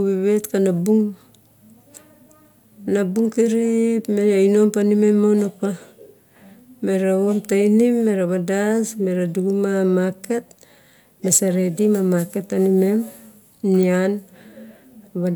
vevet kana bung, ana bung kirip me ainan pa nimem mon opa mira oin tainim me ra vadas, me ra duxuma a market, me sa redim a market tanimem. nian